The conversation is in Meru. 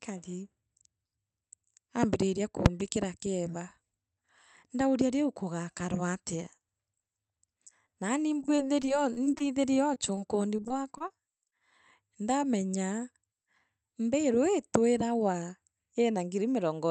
ikari aambiriria kumbikira kieba ndauria riu kugakarwa atia naani imbwi imbwithirie uchunkuni bwakwa ndamenya mbilu ii twiragwa iina ngiri mirongo